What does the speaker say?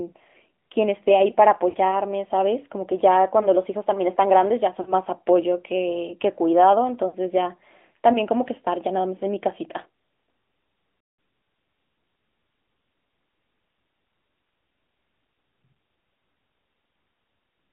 quien esté ahí para apoyarme, ¿sabes? Como que ya cuando los hijos también están grandes ya son más apoyo que, que cuidado, entonces ya también como que estar ya nada más en mi casita.